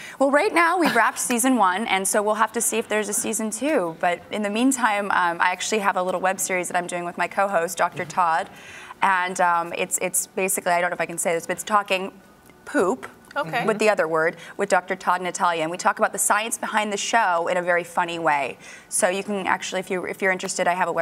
Well, right now we've wrapped season one, and so we'll have to see if there's a season two. But in the meantime, um, I actually have a little web series that I'm doing with my co-host, Dr. Mm -hmm. Todd and um, it's it's basically I don't know if I can say this, but it's talking poop. Okay. With the other word, with Dr. Todd Natalia, and we talk about the science behind the show in a very funny way. So you can actually, if you if you're interested, I have a